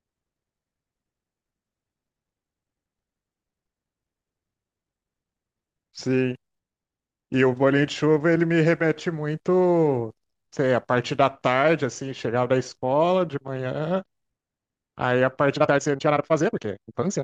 sim. E o bolinho de chuva, ele me remete muito, sei, a parte da tarde, assim, chegava da escola de manhã, aí a parte da tarde você não tinha nada para fazer, porque infância,